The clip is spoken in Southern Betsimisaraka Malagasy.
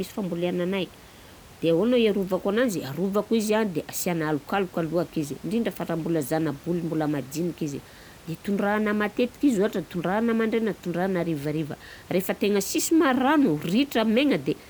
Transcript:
misy famboliagnanahy de ahoana hiarovako ananjy? Arovako izy an de asiana alokaloka alohaka izy ndrindra fa raha mbola zana-boly mbola madiniky izy. De tondrahana matetika izy ôhatra tondrahana mandraina, tondrahana arivariva. Rehefa tegna sisy ma rano, ritra maigna de